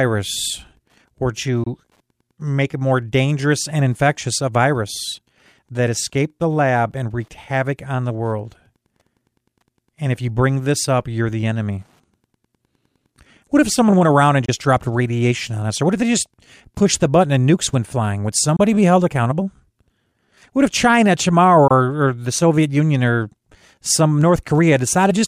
virus or to make it more dangerous and infectious a virus that escaped the lab and wreaked havoc on the world. And if you bring this up, you're the enemy. What if someone went around and just dropped radiation on us? Or what if they just pushed the button and nukes went flying? Would somebody be held accountable? What if China tomorrow or, or the Soviet Union or some North Korea decided just